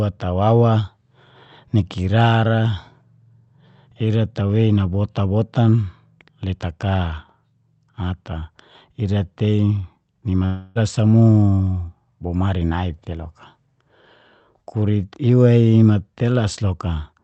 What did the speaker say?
a wawa ni kirara, ira tawei nabotan- botan le taka ata. Ira tei ni matelas a mo, bo mari nai tei loka, kurit iwa i matelas loka.